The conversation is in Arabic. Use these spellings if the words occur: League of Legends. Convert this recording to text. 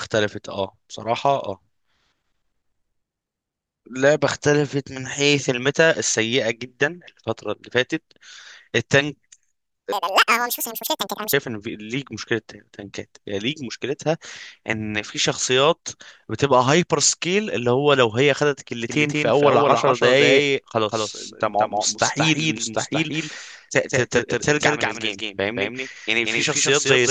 اختلفت اه بصراحه اه اللعبه اختلفت من حيث الميتا السيئه جدا الفتره اللي فاتت التانية لا هو مش بص هي مش مشكلة تنكات أنا مش شايف إن في ليج مشكلة تنكات هي ليج مشكلتها إن في شخصيات بتبقى هايبر سكيل اللي هو لو هي خدت كلتين في أول عشر دقايق خلاص أنت مع- مستحيل مستحيل ت- ت- تر- ترجع من الجيم فاهمني يعني في شخصيات زي